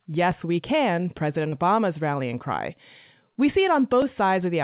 yes, we can, President Obama's rallying cry. We see it on both sides of the